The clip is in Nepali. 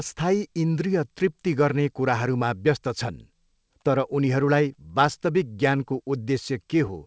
अस्थायी इन्द्रिय तृप्ति गर्ने कुराहरूमा व्यस्त छन् तर उनीहरूलाई वास्तविक ज्ञानको उदेश्य के हो